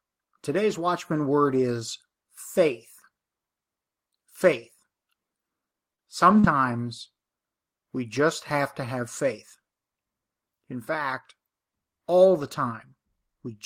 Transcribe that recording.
Today's Watchman word is faith. Faith. Sometimes we just have to have faith. In fact, all the time, we